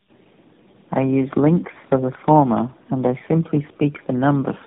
I use "links" for the former and I simply speak the number for